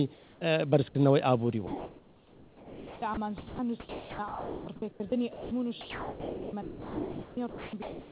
بەرزکردنەوەی ئابووری وڵات. لەبارەیەکێک لە ئامانجەکان نووسیوتانە ئالوگۆڕ پێکردنی ئەزمون و شارەزایە دەگمەنەکان و بەهێزکردنی ڕۆشنبیری